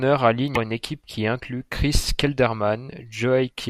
aligne une équipe qui inclut Kris Kelderman, Joey